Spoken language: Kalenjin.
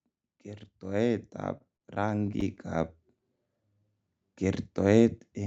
kertoet ab rangik ak kertoet